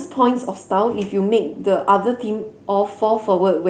points of style if you make the other team all fall forward